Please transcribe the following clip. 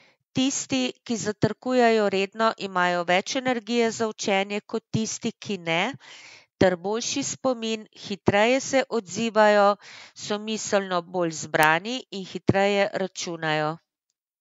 Tisti, ki zajtrkujejo redno, imajo več energije za učenje kot tisti, ki ne, ter boljši spomin, hitreje se odzivajo, so miselno bolj zbrani in hitreje računajo.